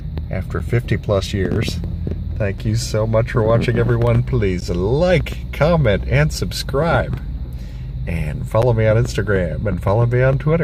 after 50 plus years. Thank you so much for watching, everyone. Please like, comment, and subscribe. And follow me on Instagram and follow me on Twitter